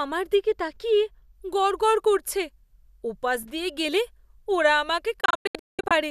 আমার দিকে তাকিয়ে গরগর করছে। ওপাশ দিয়ে গেলে ওরা আমাকে কামড়ে দিতে পারে।